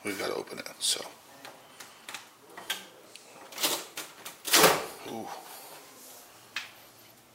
we've got to open it. So.